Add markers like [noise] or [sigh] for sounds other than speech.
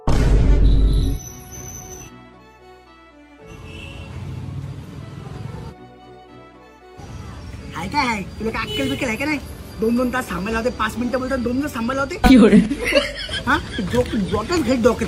काय तुला काय अक्कल बिक्कल आहे का नाही दोन दोन तास थांबायला होते पाच मिनिटं बोलतात दोन तास थांबायला होते [laughs] हा डॉक्टर घेत डॉक्टर